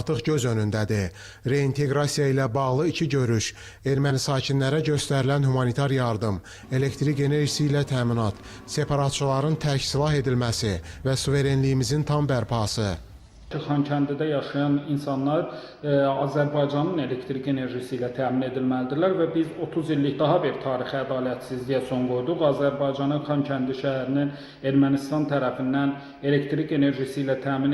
artıq göz önündədir. Reinteqrasiya ilə bağlı iki görüş, erməni sakinlərə göstərilən humanitar yardım, elektrik enerjisi ilə təminat, separatçıların tərk silah edilməsi və suverenliyimizin tam bərpası. Xankəndidə yaşayan insanlar e, Azərbaycanın elektrik enerjisi ilə təmin edilməlidirlər və biz 30 illik daha bir tarixi ədalətsizliyə son qoyduq. Azərbaycanın Xankəndi şəhərinin Ermənistan tərəfindən elektrik enerjisi ilə təmin